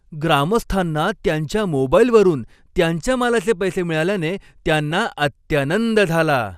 ग्रामस्थांना त्यांच्या मोबाईलवरून त्यांच्या मालाचे पैसे मिळाल्याने त्यांना अत्यानंद झाला.